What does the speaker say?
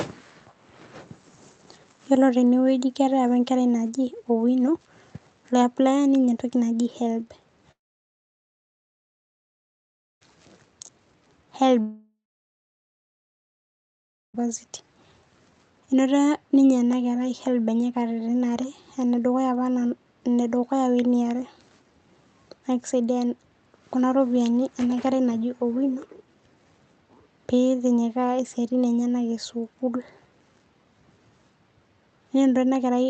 Iyiolo tene wueji keetai apa enkerai naji Owino liaplia ninye entoki najii helb. helb university. Inoto ninye ena kerai helb enye katitin are, ene dukuya wo ene are. Naake isaidia kuna ropiani ena kerai naji owino piitinyikaa isiatin enyenak e sukuul. Inoto ena kerai